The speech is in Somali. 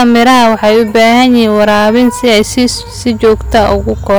miraha waxay u baahan yihiin waraabinta joogtada ah si ay si fiican u